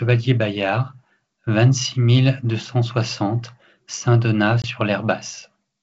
Chevalier Bayard, vingt-six mille deux cent soixante Saint-Donat-sur-l'Herbasse